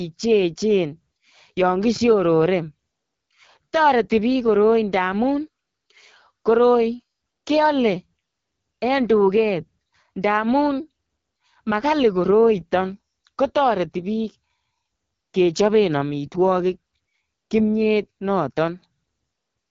biik che eecheen yaan kishorore ndamuun koroi kyale en dukeet ndamuun makali koroitaan kotaretii bik kechapeen amitwagiik kimyeet notoon.